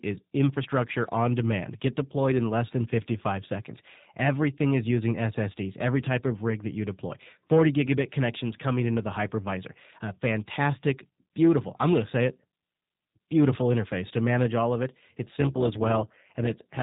is infrastructure on demand. Get deployed in less than 55 seconds. Everything is using SSDs, every type of rig that you deploy. 40 gigabit connections coming into the hypervisor. A fantastic, beautiful, I'm going to say it, beautiful interface to manage all of it. It's simple as well, and it